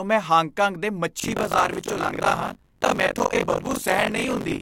ਮੈਂ Hong Kong ਦੇ ਮੱਛੀ ਬਾਜ਼ਾਰ ਵਿੱਚੋਂ ਲੰਘਦਾ ਹਾਂ ਤਾਂ ਮੈਂਥੋਂ ਇਹ ਬਦਬੂ ਸਹਿਣ ਨਹੀਂ ਹੁੰਦੀ।